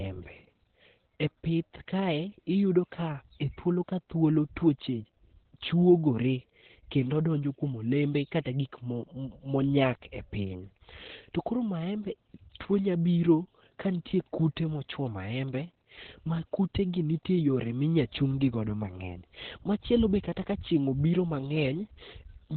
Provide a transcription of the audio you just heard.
maembe. E pith kae iyudo ka ethuolo ka thuolo tuoche chuogore kendo donjo kuom olembe kata gik monyak e piny. To koro maembe tuo nyabiro ka nitie kute mochwo maembe. Ma kute gi nitie yore minyal chung gi go do mang'eny. Machielo be kata ka chieng' obiro mang'eny